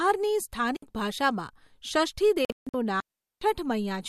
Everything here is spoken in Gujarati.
બિહારની સ્થાનિક ભાષામાં ષષ્ઠી દેવીનું નામ છઠ મૈયા